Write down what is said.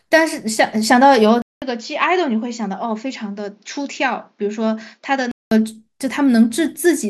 但是想想到有那个 G idol，你会想到哦，非常的出挑，比如说他的那个，就他们能制自己